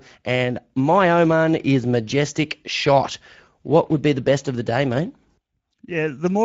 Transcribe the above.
and my Oman is majestic shot. What would be the best of the day, mate? Yeah, the more